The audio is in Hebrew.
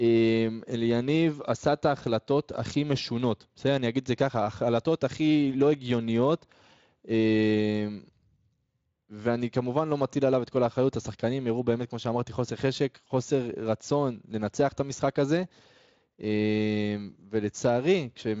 אמ, אליניב עשה את ההחלטות הכי משונות, בסדר? אני אגיד את זה ככה, ההחלטות הכי לא הגיוניות, אמ, ואני כמובן לא מטיל עליו את כל האחריות, השחקנים הראו באמת, כמו שאמרתי, חוסר חשק, חוסר רצון לנצח את המשחק הזה, אמ, ולצערי,